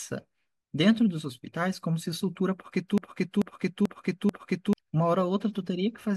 dentro dos hospitais, como se sutura, porque tu, Uma hora ou outra, tu teria que